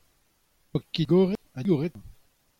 boa ket digoret, ha digoret poa.